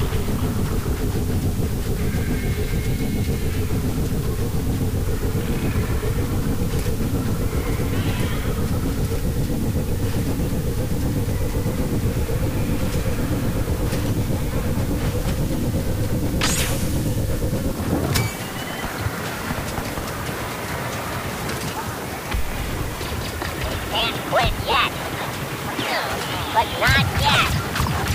but not yet.